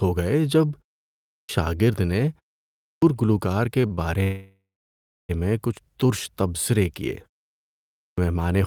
ہو گئے جب شاگرد نے گلوکار کے بارے میں کچھ تُرش تبصرے کیے مہمان